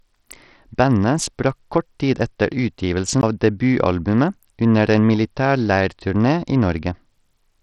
Bandet sprakk kort tid etter utgivelsen av debutalbumet, under en militærleirturné i Norge.